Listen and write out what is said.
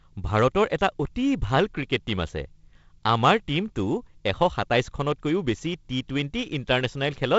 ভাৰতৰ এটা অতি ভাল ক্ৰিকেট টীম আছে। আমাৰ টীমটো ১২৭ খনতকৈও বেছি টি-টুৱেণ্টী ইণ্টাৰনেশ্যনেল খেলত